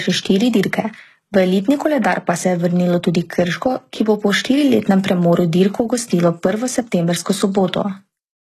še štiri dirke, v elitni koledar pa se je vrnilo tudi Krško, ki bo po štiriletnem premoru dirko gostilo prvo septembrsko soboto.